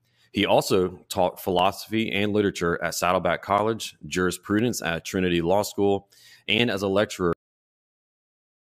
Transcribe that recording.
He also taught philosophy and literature at Saddleback College, jurisprudence at Trinity Law School, and as a lecturer